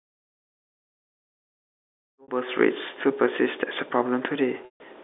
despite incentives low birth rates still persist as A problem today